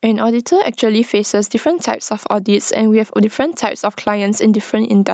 an auditor actually faces different types of audits and we have different types of clients in different